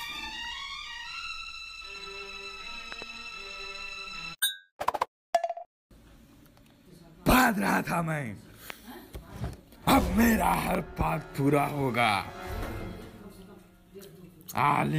बांध रहा था मैं अब मेरा हर पाप पूरा होगा आली